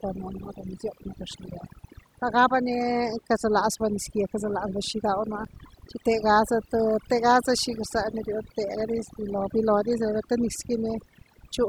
danuunu de ni siopnu gexliyw ah, laga va ni cazalas va nizgye cazalas va xi gidaw nú ah chi te gaza th, tegaza chi garza ni riun, thega dis, vilo, viloo dis rebia te niz gy ni